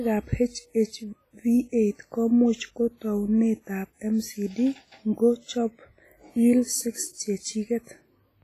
Kutikab HHV 8 ko much ko taunetab MCD ngo chob IL 6 chechiget.